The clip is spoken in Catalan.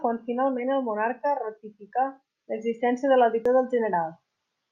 quan finalment el monarca ratificà l'existència de la Diputació del General.